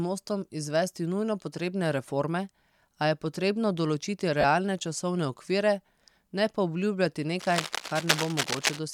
Mostom izvesti nujno potrebne reforme, a je potrebno določiti realne časovne okvire, ne pa obljubljati nekaj, kar ne bo mogoče